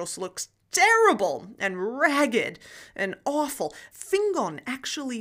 looks terrible and ragged and awful. Fingon actually